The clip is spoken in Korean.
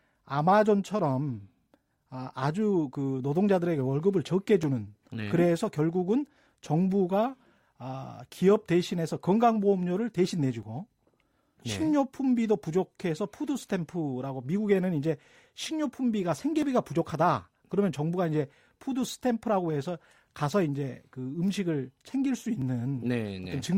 아마존처럼 아, 아주 그 노동자들에게 월급을 적게 주는 네. 그래서 결국은 정부가 아, 기업 대신해서 건강보험료를 대신 내주고 네. 식료품비도 부족해서 푸드 스탬프라고 미국에는 이제 식료품비가 생계비가 부족하다. 그러면 정부가 이제 푸드 스탬프라고 해서 가서 이제 그 음식을 챙길 수 있는 네, 어떤 네. 증서